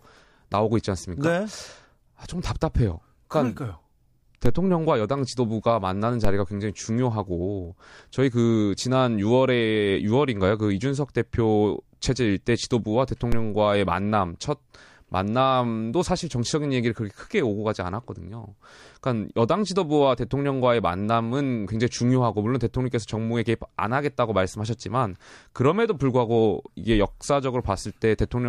나오고 있지 않습니까? 네. 아, 좀 답답해요. 그러니까 그러니까요. 대통령과 여당 지도부가 만나는 자리가 굉장히 중요하고 저희 그 지난 6월에 6월인가요? 그 이준석 대표 체제일 때 지도부와 대통령과의 만남 첫 만남도 사실 정치적인 얘기를 그렇게 크게 오고 가지 않았거든요. 그러니까 여당 지도부와 대통령과의 만남은 굉장히 중요하고 물론 대통령께서 정무에 개입 안 하겠다고 말씀하셨지만 그럼에도 불구하고 이게 역사적으로 봤을 때